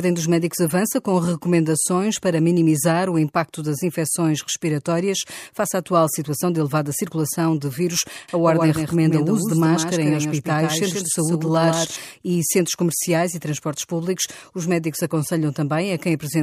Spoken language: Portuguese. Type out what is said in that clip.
dos Médicos avança com recomendações para minimizar o impacto das infecções respiratórias. Face à atual situação de elevada circulação de vírus, a Ordem recomenda o uso de máscara em hospitais, centros de saúde, lares e centros comerciais e transportes públicos. Os médicos aconselham também a quem apresente